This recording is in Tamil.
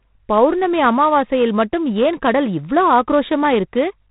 பௌர்ணமி அமாவாசையில் மட்டும் ஏன் கடல் இவ்ளோ ஆக்ரோஷமா இருக்கு?